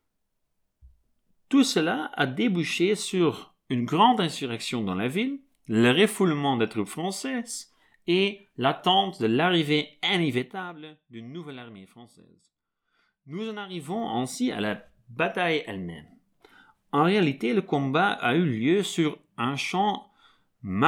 Tout cela a débouché sur une grande insurrection dans la ville, le refoulement des troupes françaises et l'attente de l'arrivée inévitable d'une nouvelle armée française. Nous en arrivons ainsi à la bataille elle-même. En réalité, le combat a eu lieu sur un champ